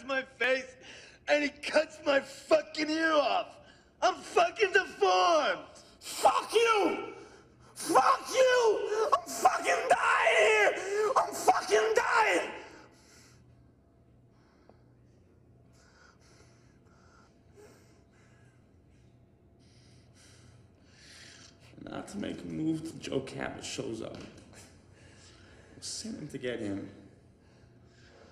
my face and he cuts my fucking ear off. I'm fucking deformed. Fuck you! not to make a move Joe Cabot shows up. Send him to get him.